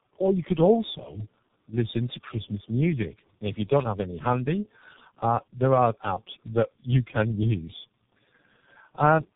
or you could also listen to Christmas music. if you don't have any handy, uh, there are apps that you can use. Uh,